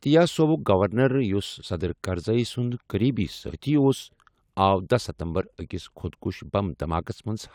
پکتیا صوبُک گورنَر، یُس صدٕر کرزئی سُنٛد قٔریٖبی سٲتھی اوس، آو داہ ستمبر أکِس خۄدکش بم دھماکَس منٛز